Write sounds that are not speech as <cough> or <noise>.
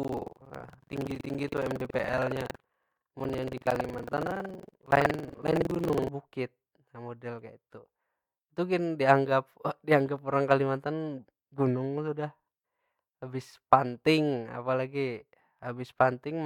Nah tinggi tinggi tuh mdplnya. Mun yang di kalimantan kan lain lain gunung, bukit nang model kaytu. Tu gin dianggap <laughs> dianggap urang kalimantan gunung pang sudah. Habis panting, apa lagi? Habis panting,